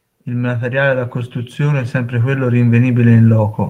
Il materiale da costruzione è sempre quello rinvenibile in loco: